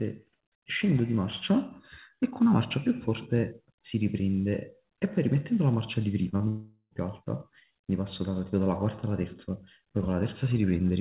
scendo di marcia e con una marcia più forte si riprende e poi rimettendo la marcia di prima, quindi più alta, quindi passo dalla, tipo dalla quarta alla terza, poi con la terza si riprende,